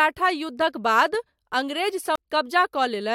मराठा युद्धक बाद, अङ्गरेज कब्जा कऽ लेलनि।